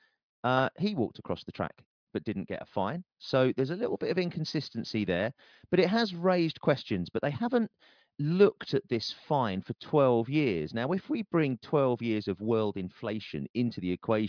uh, he walked across the track but didn't get a fine. So there's a little bit of inconsistency there, but it has raised questions. But they haven't looked at this fine for 12 years. Now, if we bring 12 years of world inflation into the equation,